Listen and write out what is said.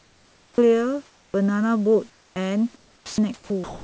Clear Banana Boat and Snek Ku